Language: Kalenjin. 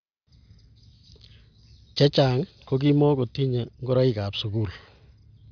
Chechang ko kimukotinyei ngoroikab sukul